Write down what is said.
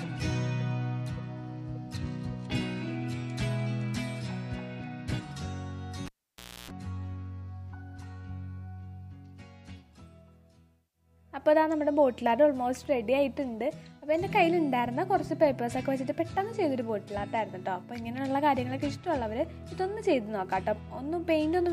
അപ്പോൾ അതാ നമ്മുടെ ബോട്ടിലാർട്ട് ഓൾമോസ്റ്റ് റെഡി ആയിട്ടുണ്ട് അപ്പോൾ എൻ്റെ കയ്യിലുണ്ടായിരുന്ന കുറച്ച് പേപ്പേഴ്സൊക്കെ വെച്ചിട്ട് പെട്ടെന്ന് ചെയ്തൊരു ബോട്ടിലാർട്ടായിരുന്നു കേട്ടോ അപ്പോൾ ഇങ്ങനെയുള്ള കാര്യങ്ങളൊക്കെ ഇഷ്ടമുള്ളവർ ഇതൊന്ന് ചെയ്ത് നോക്കാം കേട്ടോ ഒന്നും പെയിൻ്റ് ഒന്നും